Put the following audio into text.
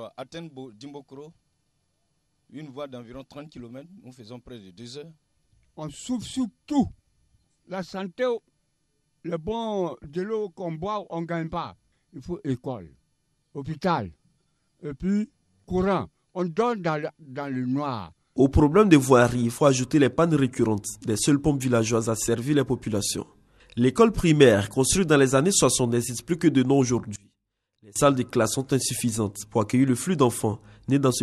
atteindre Dimbokro, une voie d'environ 30 km, nous faisons près de deux heures. On souffre sur tout. La santé, le bon de l'eau qu'on boit, on ne gagne pas. Il faut école, hôpital, et puis courant. On dort dans le, noir. Au problème des voiries, il faut ajouter les pannes récurrentes les seules pompes villageoises à servir les populations. L'école primaire, construite dans les années 60, n'existe plus que de nom aujourd'hui. Les salles de classe sont insuffisantes pour accueillir le flux d'enfants nés dans ce